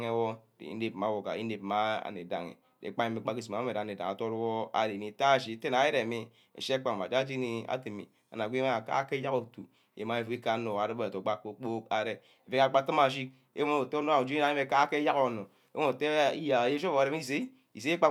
anige-wor inep mma awor, inep mma onor idangi jepa, jepa wi sumeh aje ani dangi adot wor ari itah ashini gai eremi isheh kpa mma jeni ajeni adimi agwe imanga ka ke eyerk otu imang ifu ika onor eduba kpor kpork arem, meh bang atte meh ashi udowo atteh onor wor ushina ire kake eyerk onor enwo ette yene ushim ouen wor aremeh ishi- ishini